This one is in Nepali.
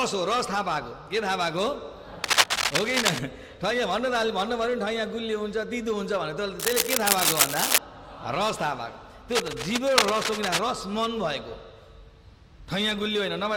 हो रस थाहा भएको के थाहा भएको हो कि न ठैयाँ भन्नु त भन्नु पऱ्यो ठैयाँ गुल्यो हुन्छ दिदो हुन्छ भने त त्यसले के थाहा भएको भन्दा रस थाहा भएको त्यो त र रस टोकिन रस मन भएको ठैयाँ गुल्यो होइन नभए